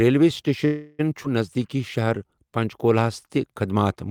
railway station چُھ نزدیٖکی شَہر پنٛچکولاہس تہٕ خٕدمات